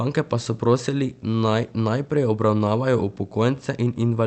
Banke pa so prosili, naj najprej obravnavajo upokojence in